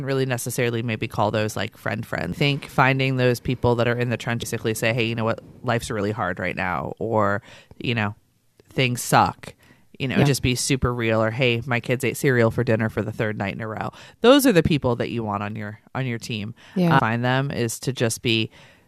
really necessarily maybe call those like friend friends. think finding those people that are in the trenches basically say, hey, you know what, life's really hard right now, or, you know, things suck. You know, yeah. just be super real, or hey, my kids ate cereal for dinner for the third night in a row. Those are the people that you want on your on your team. Yeah. find them is to just be